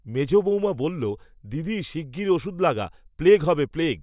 মেজ বৌমা বলল, দিদি শিগগির ওষুধ লাগা, প্লেগ হবে, প্লেগ।